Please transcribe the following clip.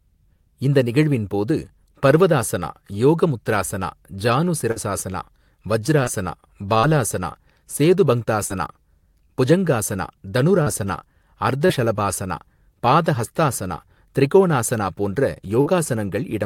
இந்த நிகழ்வின் போது, பர்வதாசனா, யோகமுத்ராசனா, ஜானுசிராசனா, வஜ்ராசனா, பாலாசனா, சேதுபங்தாசனா, புஜங்காசனா, தனுராசனா, அர்தஷலபாசனா, பாதஹஸ்தாசனா, திரிகோணாசனா போன்ற யோகாசனங்கள்